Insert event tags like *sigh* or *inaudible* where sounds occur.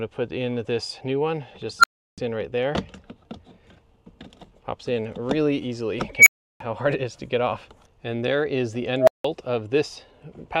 to put in this new one, just in right there. Pops in really easily compared how *laughs* hard it is to get off. And there is the end result of this